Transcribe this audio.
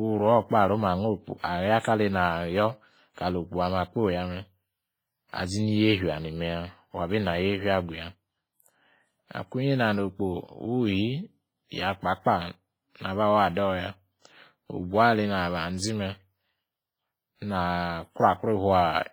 uruokpa ramu aya kilieini wokpo ame adakposi kpos ya me. Azini yefia ni me ya wabi ina yefia agu ya. Ma kunyi na nokpo wuu shi yakpakpa na ba waa dor ya! wobuo elei ni anzi me ina kruakrua itua